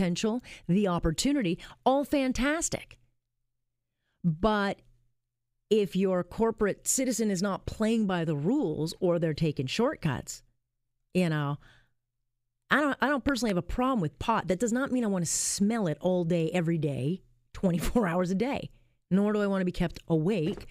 potential, the opportunity, all fantastic. But if your corporate citizen is not playing by the rules or they're taking shortcuts, you know, I don't I don't personally have a problem with pot. That does not mean I want to smell it all day every day, 24 hours a day. Nor do I want to be kept awake